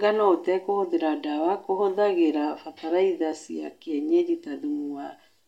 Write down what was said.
ngano ũtakũhũthĩra dawa kũhũthagĩra bataraitha cia kienyeji ta thumu wa